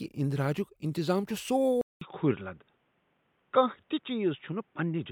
كہِ اندراجُک انتظام چُھ سوروٕے كُھرۍ لد۔ کانٛہہ تِہ چیز چُھنہٕ پنٛنہِ